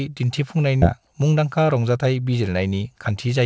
दिन्थिफुंनायनि मुंदांखा रंजाथाय बिजिरनायनि खान्थि